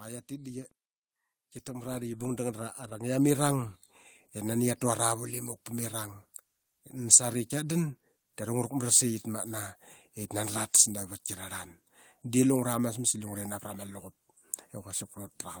qialtit de qia takmara de nganaqi bung dara nglamirang ip nani qiatu ara vul imuk pam irang. I nani sari i qia dan da ra ngurak maras i gat matna ip nani ratasdama vati rarlan. Dii lungra ama smas di lungra navra ma luquo i quasik qurlut paraqarang